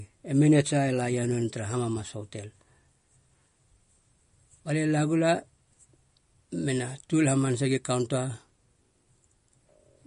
e menetsia laia nonei hamamas hotel. Balie la gula mena tuol hamasa gi kaunta,